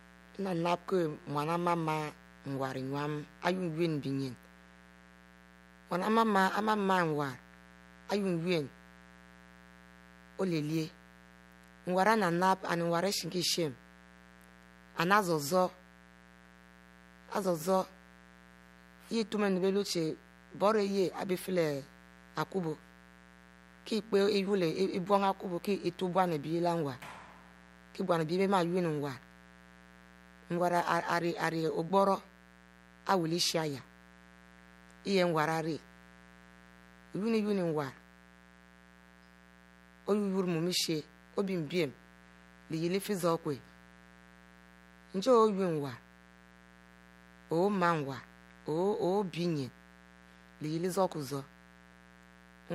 inap-nap kie mu mama nwarr innu iunun olyieh nwarr, ishinkie shin amd ari zoro ari zoro iyeh iyhurm no bielu chie biorieh ari bie ifae leh akubo, kie. pie ibon ari kubo kie itub bon ari bie yah leh nwarri kie bon ari bie yah leh nwarri kie bon ari bie yah ma unne nwarr nuuarr ari oghro iwu leh lyiehsha yah nwarr ari ounun nwarr oyu-yori mushe obam-bam iyiech ifie zoro ku njie oun nwarr oma nwarr obie nyin iyich leh zorokozor